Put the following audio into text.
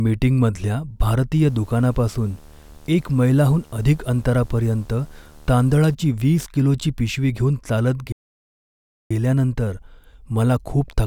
मीटिंगमधल्या भारतीय दुकानापासून एक मैलाहून अधिक अंतरापर्यंत तांदळाची वीस किलोची पिशवी घेऊन चालत गेल्यानंतर मला खूप